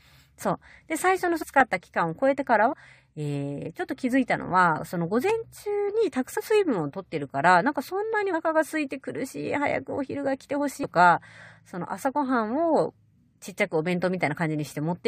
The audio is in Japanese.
そう。で、最初のそつかった期間を超えてからえー、ちょっと気づいたのは、その午前中にたくさん水分をとってるから、なんかそんなに腹が空いて苦しい、早くお昼が来てほしとか、その朝ごはんをちっちゃくお弁当みたいな感じにして持って